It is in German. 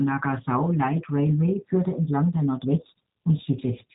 Light Railway führte entlang der Nordwest- und Südwestküste